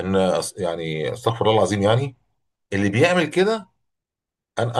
ان أص- يعني استغفر الله العظيم يعني اللي بيعمل كده انا